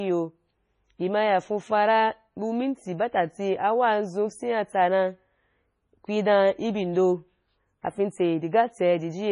ki yo i ma ya fuufa ra bu minti batati a hour dzu byian atsaa na ku í dan í bí ndo a fen tse ri ga tsea jiji